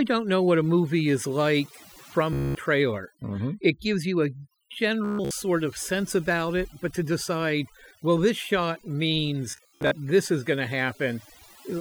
don't know what a movie is like from trailer. Mm-hmm. It gives you a general sort of sense about it, but to decide, well, this shot means that this is going to happen.